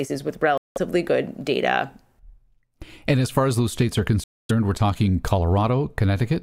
places with relatively good data and as far as those states are concerned, we're talking Colorado, Connecticut,